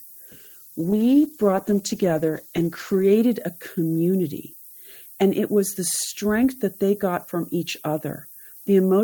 we brought them together and created a community. And it was the strength that they got from each other, the